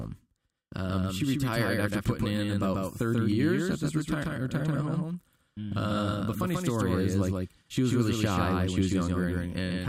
Home. Um, she retired after putting in about 30 years at this retire- retirement home. Mm. Uh, but funny story is like she was really shy when she was younger and, and